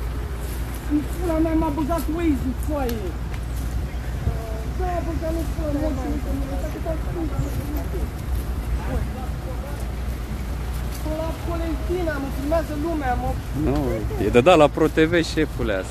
Nu, pula mea m-a băgat Waze-ul, Da, băgat nu mea nu te-am cât spus. Păi, Colentina, mă filmează lumea, mă. Nu, e de da la Pro TV șefule asta.